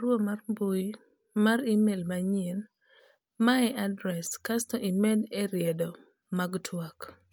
barua mar mbui mar email manyien ma e adres kasto imede e riedo mag twak